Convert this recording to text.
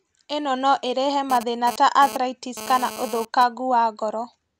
ĩno no ĩrehe mathĩna ta arthritis kana ũthũkangu wa ngoro